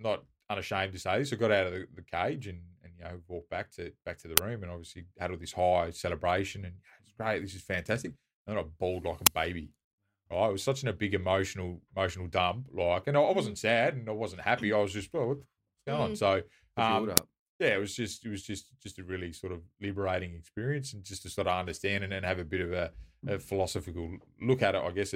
not unashamed to say this. I got out of the, the, cage and, and you know walked back to back to the room and obviously had all this high celebration and it's great. This is fantastic. And I bawled like a baby. Right? Oh, it was such an, a big emotional emotional dump. Like, and I, mm-hmm. wasn't sad and I wasn't happy. I was just, well, what's going on? Mm. So, um, yeah, it was just it was just just a really sort of liberating experience and just to sort of understand and, then have a bit of a, a philosophical look at it, I guess,